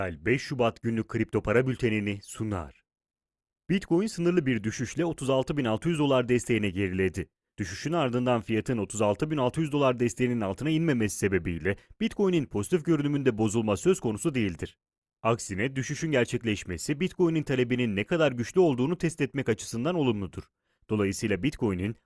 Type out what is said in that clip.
5 Şubat günlük kripto para bültenini sunar. Bitcoin sınırlı bir düşüşle 36.600 dolar desteğine geriledi. Düşüşün ardından fiyatın 36.600 dolar desteğinin altına inmemesi sebebiyle Bitcoin'in pozitif görünümünde bozulma söz konusu değildir. Aksine düşüşün gerçekleşmesi Bitcoin'in talebinin ne kadar güçlü olduğunu test etmek açısından olumludur. Dolayısıyla Bitcoin'in